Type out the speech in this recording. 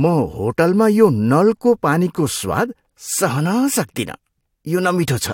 म होटलमा यो नलको पानीको स्वाद सहन सक्दिनँ, यो नमिठो छ।